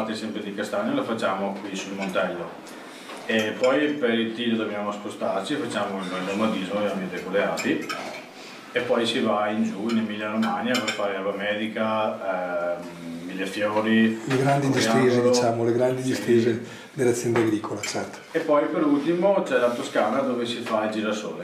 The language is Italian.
sempre di castagno e la facciamo qui sul Montello. E poi per il tiro dobbiamo spostarci, facciamo il nomadismo ovviamente con le api e poi si va in giù in Emilia Romagna per fare Erba Medica, ehm, Mille Fiori. Le grandi distese, diciamo, le grandi distese sì. dell'azienda agricola, certo. E poi per ultimo c'è la Toscana dove si fa il girasole.